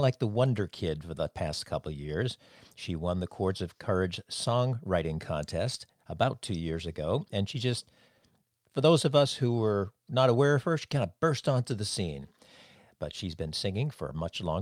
like the Wonder Kid for the past couple years. She won the Chords of Courage Songwriting Contest about two years ago, and she just, for those of us who were not aware of her, she kind of burst onto the scene but she's been singing for much longer